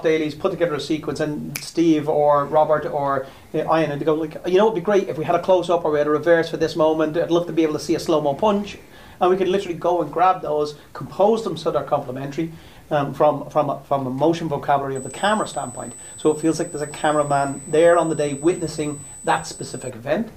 dailies, put together a sequence, and Steve or Robert or uh, Ian and go like, you know, it'd be great if we had a close up or we had a reverse for this moment. I'd love to be able to see a slow mo punch, and we could literally go and grab those, compose them so they're complementary, um, from, from, a, from a motion vocabulary of the camera standpoint. So it feels like there's a cameraman there on the day witnessing that specific event.